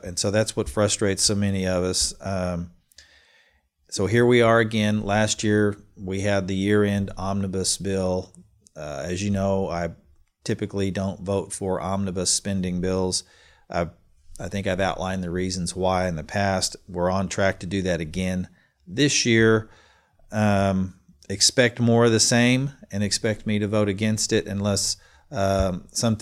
And so that's what frustrates so many of us. Um, so here we are again. Last year we had the year-end omnibus bill. Uh, as you know, I typically don't vote for omnibus spending bills. I've I think I've outlined the reasons why in the past. We're on track to do that again this year. Um, expect more of the same and expect me to vote against it unless um,